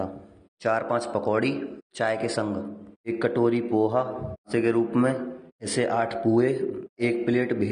चार-पांच पकौड़ी चाय के संग। एक कटोरी पोहा सेवन के रूप में। जैसे आठ पूरे, एक प्लेट